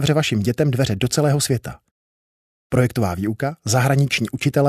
vašim dětem dveře do celého světa. Projektová výuka, zahraniční učitelé